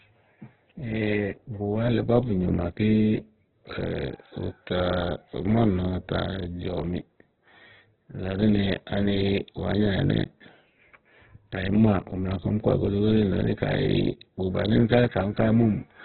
bùwá le búá bù nyo màaké ùtà, mɔ́ɔ̀nɔ tà jɔ̀míì. nìlɔ ɖí ni ani wàá nyà ɛnɛ́ɛ kayi ìí muà ù mla kɔɔ̀m koà góɖógódó nìlɔ ɖi ni kayi bù bàni úni ká kayi úni ka àá mumì,